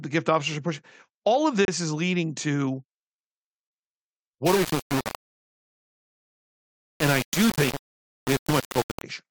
the gift officers are pushing. All of this is leading to what are we supposed to do about it? And I do think we have too much cultivation.